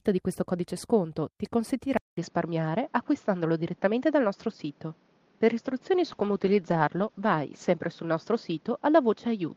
di questo codice sconto, ti consentirà di risparmiare acquistandolo direttamente dal nostro sito. Per istruzioni su come utilizzarlo, vai sempre sul nostro sito alla voce aiuto.